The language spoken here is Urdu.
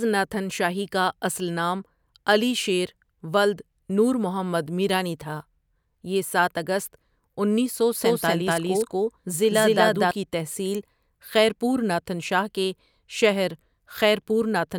ناتھن شاہی کا اصل نام علی شیر ولد نور محمد ميرانی تھا، یہ سات اگست انیسو سینتالیس کو ضلع دادو کی تحصیل خیرپور ناتھن شاہ کے شہر خیرپور ناتھن